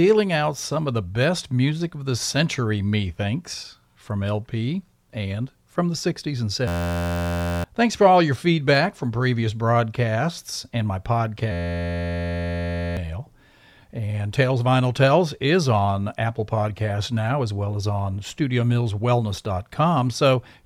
dealing out some of the best music of the century, methinks, from LP and from the 60s and 70s. Thanks for all your feedback from previous broadcasts and my podcast email. And Tales Vinyl Tells is on Apple Podcasts now, as well as on StudioMillsWellness.com, so